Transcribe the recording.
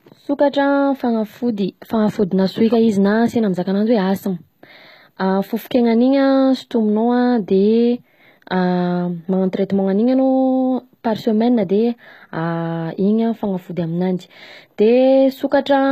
Sokatra an fagnafody, fagnafodina sohika izy na ansegna mizaka ananjy hoe asthme, an fofok’aianany iny an sontominao an de an magnano traitment an’iny anao par semaine de, iny an fagnafody aminanjy, de sokatra